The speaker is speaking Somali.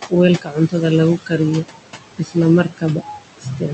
weelka cuntada lagu kariyo isla markaaba isticmaal.